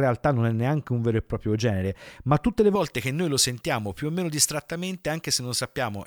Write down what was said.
realtà non è neanche un vero e proprio genere, ma tutte le volte che noi lo sentiamo più o meno distrattamente, anche se non sappiamo